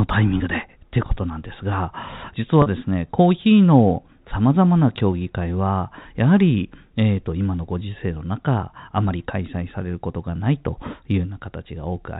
のタイミングでっていうことなんですが実はですねコーヒーのさまざまな競技会はやはり、えーと、今のご時世の中あまり開催されることがないというような形が多くあ